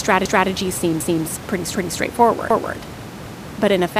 strategy seems pretty straightforward, but in effect,